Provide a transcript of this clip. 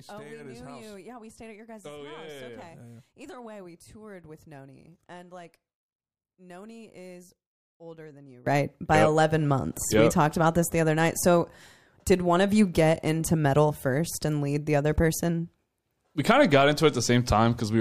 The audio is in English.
stayed oh, we at his house. you. Yeah, we stayed at your guys' oh, house. Yeah, yeah, okay. Yeah, Either way, we toured with Noni, and like, Noni is older than you, right? By yep. eleven months. Yep. We talked about this the other night. So did one of you get into metal first and lead the other person? We kind of got into it at the same time because we